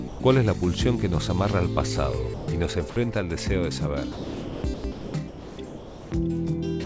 ¿Cuál es la pulsión que nos amarra al pasado y nos enfrenta al deseo de saber?